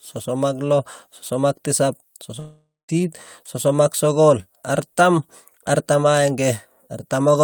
sosom ak loo, sosom ak tisap, sosom sisiit, sosom ak sogol, artam, artam aeng'e, artam ak